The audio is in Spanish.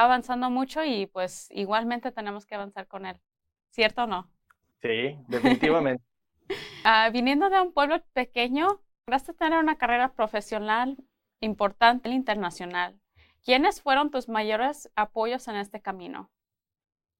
avanzando mucho y pues igualmente tenemos que avanzar con él, ¿cierto o no? Sí, definitivamente. Ah, viniendo de un pueblo pequeño, ¿lograste tener una carrera profesional importante internacional. ¿Quiénes fueron tus mayores apoyos en este camino?